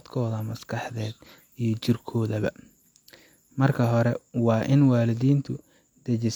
maskaxeed iyo jirkoodaba. Marka hore, waa in waalidiintu